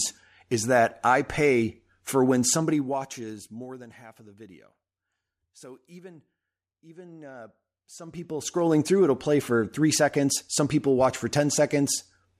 is that I pay for when somebody watches more than half of the video. So even even uh, some people scrolling through, it'll play for three seconds. Some people watch for 10 seconds.